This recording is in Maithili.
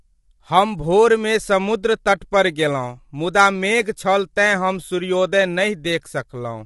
हम भोरमे समुद्र तट पर गेलहुँ, मुदा मेघ छल तेँ हम सूर्योदय नहि देखि सकलहुँ ।